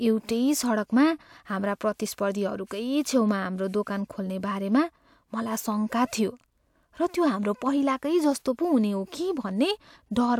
एउटै सडकमा हाम्रा प्रतिस्पर्धीहरूकै छेउमा हाम्रो दोकान खोल्ने बारेमा मलाई शङ्का थियो र त्यो हाम्रो पहिलाकै जस्तै पो हुने हो कि भन्ने डर